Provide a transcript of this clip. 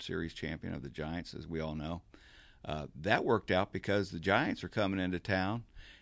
Series champion of the Giants, as we all know. Uh, that worked out because the Giants are coming into town